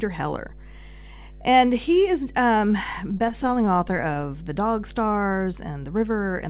Heller, and he is um, best-selling author of The Dog Stars and The River and